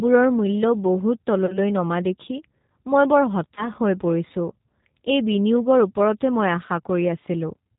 মূল্য বহুত তললৈ নমা দেখি মই বৰ হতাশ হৈ পৰিছোঁ। এই বিনিয়োগৰ ওপৰতে মই আশা কৰি আছিলোঁ।